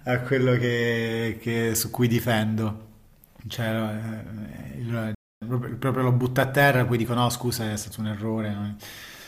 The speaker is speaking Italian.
a quello che, che- su cui difendo. Cioè, eh, il- proprio, proprio lo butta a terra, poi dico no, scusa, è stato un errore. no?"